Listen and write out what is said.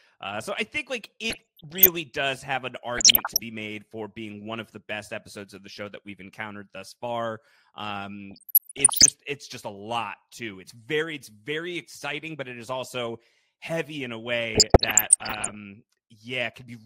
Uh, so I think like it really does have an argument to be made for being one of the best episodes of the show that we've encountered thus far. Um, it's just it's just a lot too. It's very it's very exciting, but it is also heavy in a way that um, yeah, can be